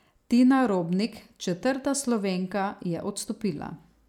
Tina Robnik, četrta Slovenka, je odstopila.